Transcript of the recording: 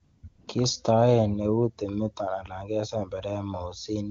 Kistoen eut timiton alan kesemberen mosinit.